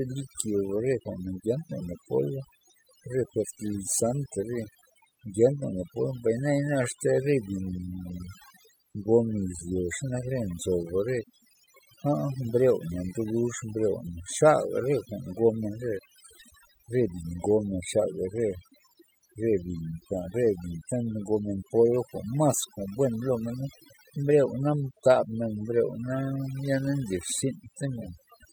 likido re jwa'na ngenta jwa'na pola re fertilizanta re ngenta re jwa'na pola mbay naya asta re bin ngomen izyo xenak re nzoba re a mbre jwa'na mbluz mbre re jwa'na xaja re jwa'n ngomen re re bin ngomen xala re bin re bin re jwa'n re binta ngomen pola uu mas jwa'n buena mbre jwa'na mtab men mbre jwa'na ya na nlirzintamen